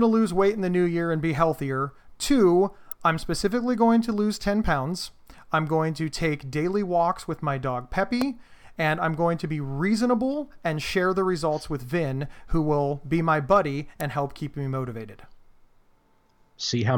to lose weight in the new year and be healthier to I'm specifically going to lose 10 pounds. I'm going to take daily walks with my dog Peppy, and I'm going to be reasonable and share the results with Vin, who will be my buddy and help keep me motivated. See how